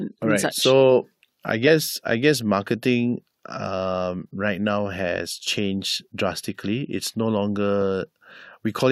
Right. Such? So I guess I guess marketing um, right now has changed drastically. It's no longer we call